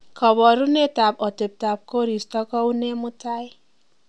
koborunet ab otebtab koristo kounee mutai